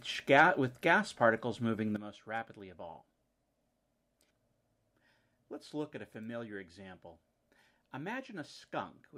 ga with gas particles moving the most rapidly of all. Let's look at a familiar example. Imagine a skunk which